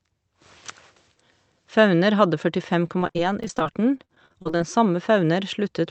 Fauner hadde 45,1 i starten, og den samme Fauner sluttet